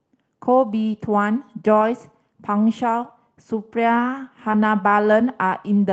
Koh Bee Tuan Joyce Pan Shou Suppiah Dhanabalan are in the